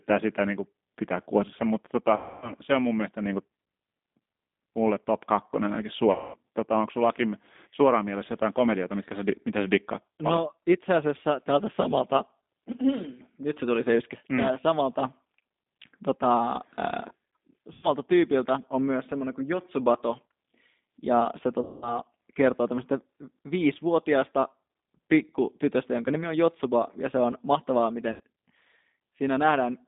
yrittää sitä niin kuin pitää kuosissa, mutta tota, se on mun mielestä niin kuin mulle top kakkonen ainakin suoraan tota, onko sulla Akim suoraan mielessä jotain komediota, mitkä sä, mitä sä dikkaat? Paljon? No itse asiassa täältä samalta nyt se tuli se yskä. Mm. samalta, tota, samalta tyypiltä on myös semmoinen kuin Jotsubato, ja se tota, kertoo tämmöistä viisivuotiaasta pikkutytöstä, jonka nimi on Jotsuba, ja se on mahtavaa, miten siinä nähdään,